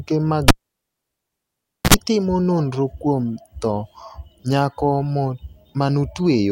tuke mag itimo nonro kuom tho nyako manotweyo